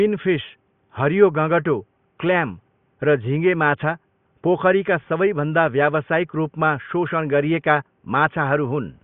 Finfish, हरियो गँगटो, clam र झिँगेमाछा पोखरीका सबैभन्दा व्यावसायिक रूपमा शोषण गरिएका माछाहरू हुन्।